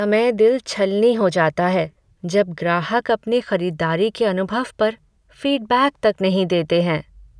समय दिल छलनी हो जाता है जब ग्राहक अपने खरीदारी के अनुभव पर फ़ीडबैक तक नहीं देते हैं।